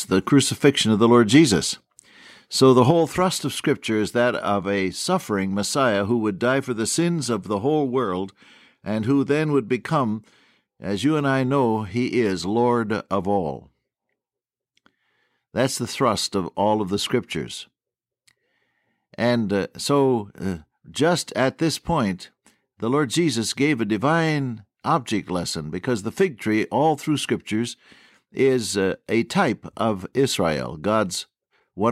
the crucifixion of the Lord Jesus. So the whole thrust of Scripture is that of a suffering Messiah who would die for the sins of the whole world and who then would become, as you and I know, he is Lord of all. That's the thrust of all of the scriptures. And uh, so, uh, just at this point, the Lord Jesus gave a divine object lesson because the fig tree, all through scriptures, is uh, a type of Israel, God's